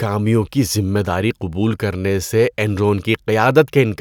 ناکامیوں کی ذمہ داری قبول کرنے سے اینرون کی قیادت کے انکار